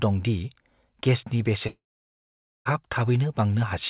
दं दि गेसनि बेसेना हरखाब थाबैनो बांनो